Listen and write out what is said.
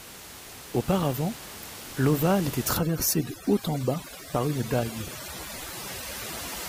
Auparavant, l'ovale était traversé de haut en bas par une dague.